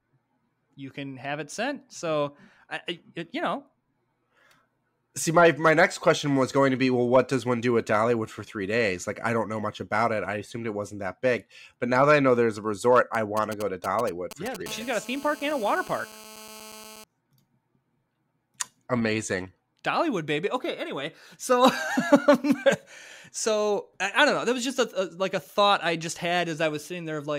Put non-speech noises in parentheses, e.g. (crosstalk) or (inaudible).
you can have it sent. So, I, you know. See, my, my next question was going to be, well, what does one do at Dollywood for three days? Like, I don't know much about it. I assumed it wasn't that big, but now that I know there's a resort, I want to go to Dollywood for yeah, three days. She's got a theme park and a water park. Amazing. Dollywood, baby. Okay. Anyway, so (laughs) um, so I, I, don't know. That was just a, a, like a thought I just had as I was sitting there of like,